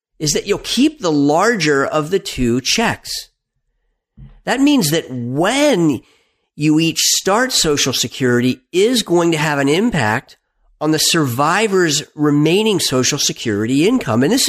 is that you'll keep the larger of the two checks. That means that when you each start Social Security is going to have an impact on the survivor's remaining Social Security income. And this